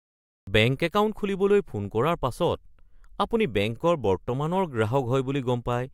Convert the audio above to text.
bank account খুলিবলৈ phone কৰাৰ পাছত আপুনি বেংকৰ বৰ্তমানৰ গ্ৰাহক হয় বুলি গম পাই